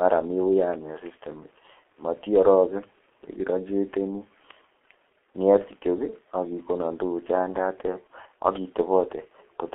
mara mii uyaan en sistemiit motiorogen igrachuetenii ngeet kityo iih ak igonon tuguk chon kateeb ak itobote kotar